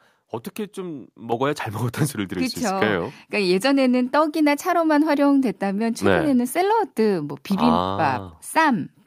어떻게 좀 먹어야 잘 먹었다는 소리를 들을 그쵸. 수 있을까요? 그러니까 예전에는 떡이나 차로만 활용됐다면 네. 최근에는 네. 샐러드, 뭐 비빔밥, 아. 쌈,